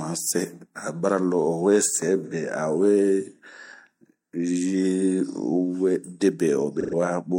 bɛse abara owe se be awe yi debe obewa